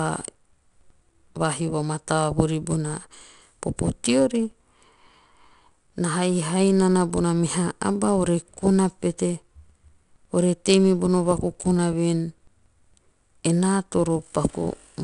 pa vahio vamata bona popo teori. na haihai nana bona meha aba ore kona pete. ore tei mobono vakokona voen,"enaa toro paku o